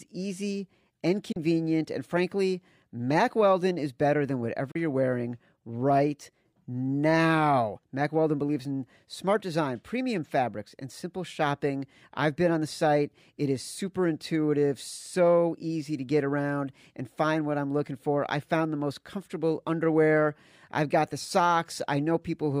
easy and convenient. And frankly, Mack Weldon is better than whatever you're wearing right now. Mack Weldon believes in smart design, premium fabrics, and simple shopping. I've been on the site. It is super intuitive, so easy to get around and find what I'm looking for. I found the most comfortable underwear. I've got the socks. I know people who